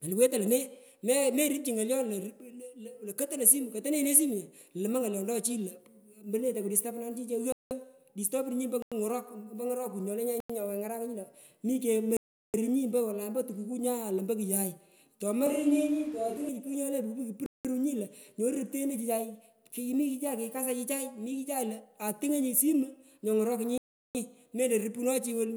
Kolo wetoi lone ime imerupchi ng’olion lo rup lo kownoi simu kotorunyi lone simu nya luma ngoliontochi lo mbone toka distapunanu chichu ogho idisto pununyi ompo mikemorunyi ompo kungorok kut nyole nyenyi nyokehgarakunyi to mikemorunyi ompo wolo ompo sukul nya ompo kuyai, tomerenyi totungonyi puki puki purunyi lo nyono rupteghheno chichai kimi chichai kikasa chichai lo atungonyi simu nyokgoro kunyi melo rupuno chii